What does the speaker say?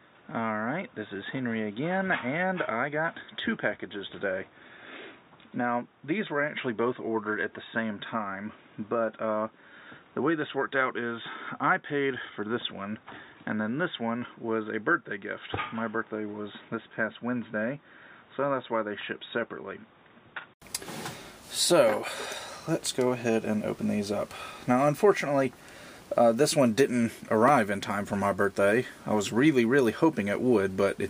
Alright, this is Henry again, and I got two packages today. Now, these were actually both ordered at the same time, but uh, the way this worked out is I paid for this one, and then this one was a birthday gift. My birthday was this past Wednesday, so that's why they ship separately. So, let's go ahead and open these up. Now, unfortunately, uh, this one didn't arrive in time for my birthday. I was really, really hoping it would, but it